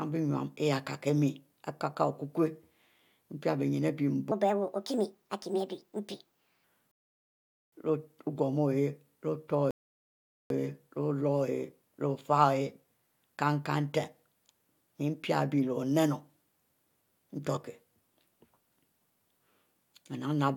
bie nnue yeh ari kieh imie, ari kie okukwo npie bie ninne bie bubari aribie kenni pie ari kinne abie npie leh ogumieh leh otuieh ihieh leh oloro ohieh leh ofieh oyeh kinne-nten mie pie bie leh oninu, ntur kie ari nap-nap